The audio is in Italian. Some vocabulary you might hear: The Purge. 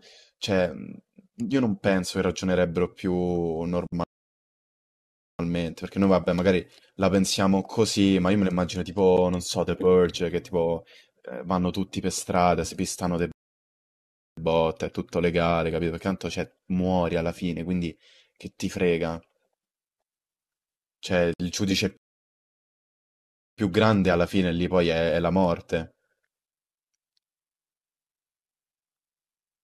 cioè, mhmm, io non penso che ragionerebbero più normalmente, perché noi vabbè, magari la pensiamo così, ma io me lo immagino tipo, non so, The Purge, che tipo eh, vanno tutti per strada, si pistano de botte, è tutto legale, capito? Perché tanto, cioè, muori alla fine, quindi che ti frega? Cioè, il giudice più grande alla fine lì poi è è la morte.